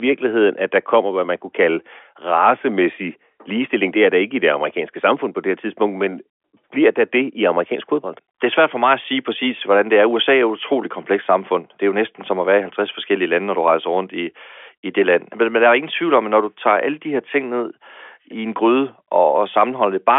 virkeligheden, at der kommer, hvad man kunne kalde racemæssig ligestilling? Det er der ikke i det amerikanske samfund på det her tidspunkt, men bliver der det i amerikansk fodbold? Det er svært for mig at sige præcis, hvordan det er. USA er et utroligt komplekst samfund. Det er jo næsten som at være i 50 forskellige lande, når du rejser rundt i, i det land. Men, men der er ingen tvivl om, at når du tager alle de her ting ned i en gryde og, og sammenholder det